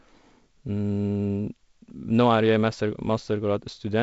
Nå er jeg mester mastergradstudent.